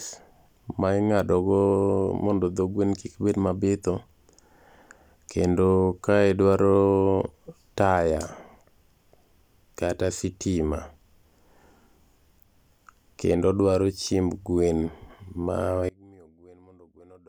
ma ingado go mondo do gwen kik bed mabitho kendo kae dwaro taya kata sitima, kendo dwaro chiemb gwen ma imiyo gwen mondo gwen